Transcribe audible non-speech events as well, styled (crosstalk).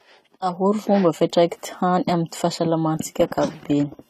Ahoa ty fomba fiantraiky ty hany amy (noise) fahasalamatsika ankapobeny?